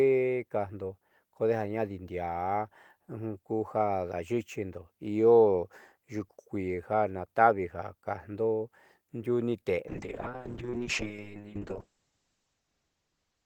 yaakueé kajndo kodejo adiindiaá dayi'ixindo io yuku kuii ja naata'avi ja kajndo ndiuu ni te'ende an ndiuu nixeeniindo.